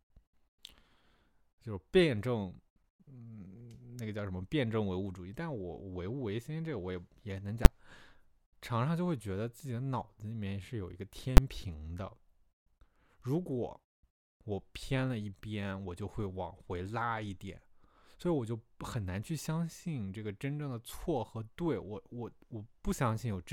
就是辩证，嗯，那个叫什么辩证唯物主义，但我唯物唯心，这个我也也能讲。常常就会觉得自己的脑子里面是有一个天平的。如果我偏了一边，我就会往回拉一点，所以我就很难去相信这个真正的错和对。我我我不相信有